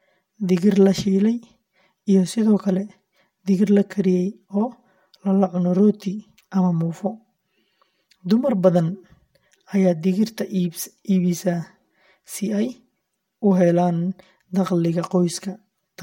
digir la shiilay, iyo sidoo kale digir la kariyey oo lala cuno rooti ama muufo. Dumar badan ayaa digirta iibisa si ay u helaan dakhliga qoyska,